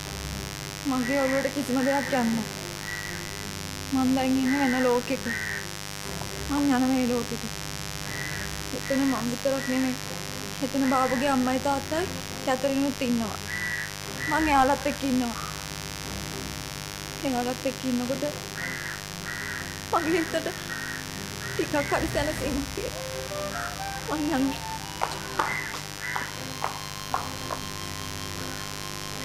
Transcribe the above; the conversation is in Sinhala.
මගේ ඔළුවට කිසිම දෙයක් යන්න. මං දැන් ඉන්නේ වෙන ලෝකෙක. මං යනවා මේ ලෝකෙට. එතන මං විතරක් නෙමෙයි. එතන බාබුගේ අම්මයි තාත්තයි කැතරිනුත් ඉන්නවා. මං එයාලත් එක්ක ඉන්නවා. එයාලත් එක්ක ඉන්නකොට මගේ හිතට ටිකක් හරි සැනසීමක් තියෙනවා. මං යන්නේ.